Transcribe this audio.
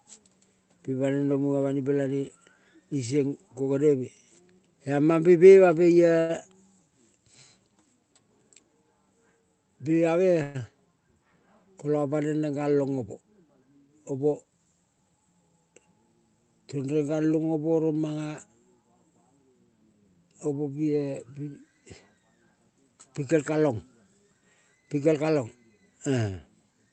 Ima naneng rong munga bani pelane iseng go baneve amam pe pema peie, pemamea. Kola pa ranekalong opo, opo. Tangeng galong opo rong manga opo pie pikal kalong, pikel kalong